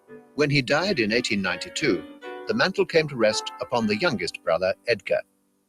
When he died in 1892, the mantle came to rest upon the youngest brother, Edgar.